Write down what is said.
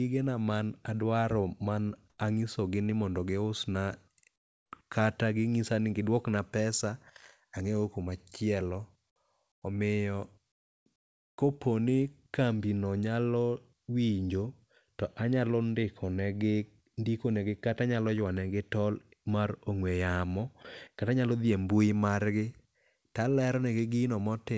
gigena man adwaro man anyisogi ni mond giusna kata ginyisa ni gidwokna pesa ang'iew go kuma chielo. Omiyo kopo ni kambi no nyalo winjo to anyalo ndikonegi kata anyalo ywa ne gi tol mar ong'we yamo. Kata anyalo dhi e mbui margi to aleronegi gino